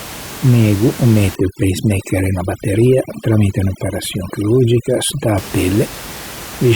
O mego o mette o pace-maker e unna batteria tramite unn'operaçion chirurgica sott'a-a pelle,